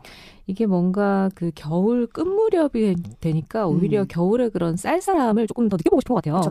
이게 뭔가 그 겨울 끝무렵이 되니까 오히려 음. 겨울에 그런 쌀쌀함을 조금 더 느껴보고 싶은 것 같아요. 그렇죠.